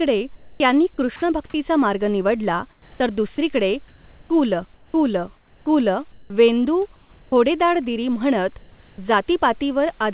त्यांनी कृष्णभक्तीचा मार्ग निवडला, तर दुसरीकडे कुल कुल कुल वेंदु होडेदाड़दिरी म्हणत जातीपातीवर